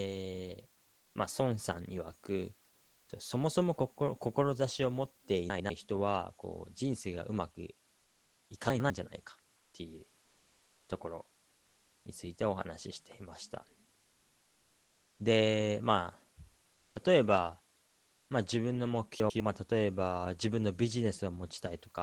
で、まあ、孫さん曰く、そもそも志を持っていない人は、こう、人生がうまくいかないんじゃないかっていうところについてお話ししていました。で、まあ、例えば、まあ自分の目標、まあ例えば自分のビジネスを持ちたいと